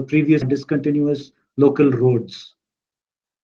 previously discontinuous local roads.